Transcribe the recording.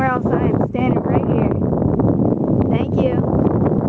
else. I am standing right here.